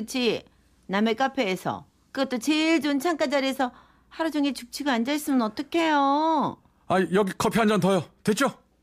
그렇지 남의 카페에서 그것도 제일 좋은 창가 자리에서 하루 종일 죽치고 앉아 있으면 어떡해요? 아 여기 커피 한 잔 더요. 됐죠?